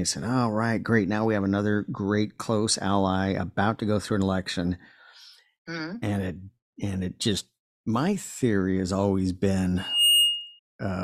Said, "All right, great! Now we have another great close ally about to go through an election." Mm-hmm. And it and it just my theory has always been. Uh,